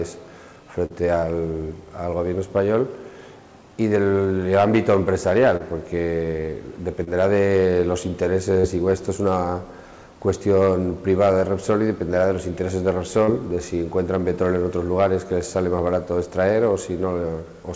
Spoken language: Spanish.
frente al, gobierno español, y del ámbito empresarial, porque dependerá de los intereses, y esto es una cuestión privada de Repsol y dependerá de los intereses de Repsol, de si encuentran petróleo en otros lugares que les sale más barato extraer o si, no, o